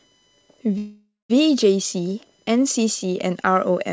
V J C N C C and R O M